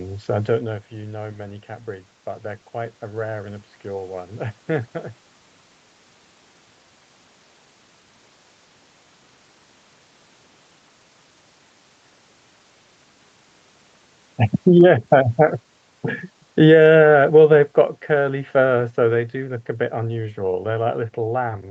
I don't know if you know many cat breeds, but they're quite a rare and obscure one. Yeah, yeah. Well, they've got curly fur, so they do look a bit unusual. They're like little lambs,